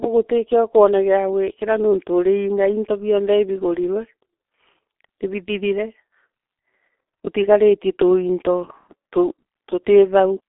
utikio ukwona kia gwikira nontu bionthe ibigirirwe. ibithirire. utigaritie tumito tu tuti thao